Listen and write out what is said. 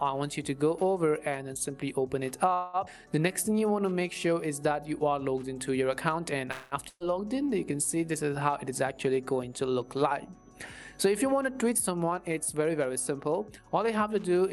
I want you to go over and then simply open it up. The next thing you want to make sure is that you are logged into your account and after you are logged in, you can see this is how it is actually going to look like so if you want to tweet someone it's very very simple all you have to do